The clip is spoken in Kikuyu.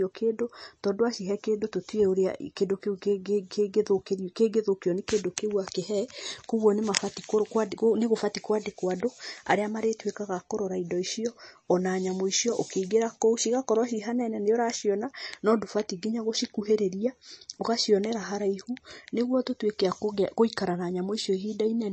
kĩndũ tondũ acihe kĩndũ tũtiũĩ ũrĩa kĩndũ kĩu kĩngĩthũkio nĩ kĩndũ kĩu akĩhee, kũoguo nĩgũbatiĩ kwandĩkwo andũ arĩa marĩtuĩkaga akũrora indo icio ona nyamũ icio ũkĩingĩra kũu igakorwo ciĩ hanene, nĩũraciona no ndũbatiĩ gũcikuhĩrĩria, ũgacionera haraihu nĩguo tũtwĩke agũika na nyamũ icio ihinda inene,